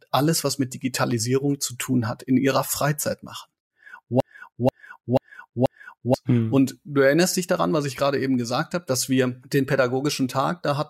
alles, was mit Digitalisierung zu tun hat, in ihrer Freizeit machen wow, Mhm. Und du erinnerst dich daran, was ich gerade eben gesagt habe, dass wir den pädagogischen Tag da hatten,